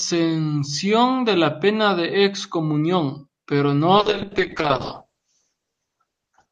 exención de la pena de excomunión, pero no del pecado.